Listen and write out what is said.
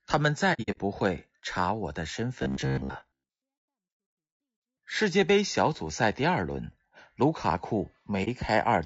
他们再也不会查我的身份证了。世界杯小组赛第二轮，卢卡库梅开二